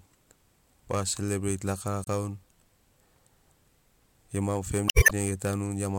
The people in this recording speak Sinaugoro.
baga selebreit laka lakauni gema femli ainai ge tanuni gia